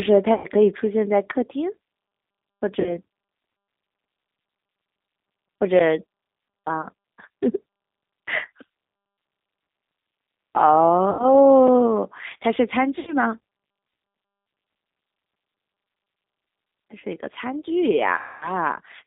是它可以出现在客厅，或者或者啊，哦，它是餐具吗？它是一个餐具呀，啊，